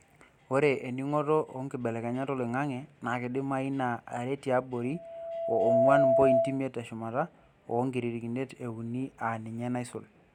Ore eningoto oonkibelekenyat oloing'ange naa keidimayu naa are tiabori oo ongwan mpoiti imeit teshumata o enkiririkinet e uni aa ninye naisul.